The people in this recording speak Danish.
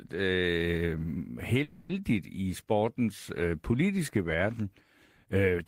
øh, heldigt i sportens øh, politiske verden, øh, øh,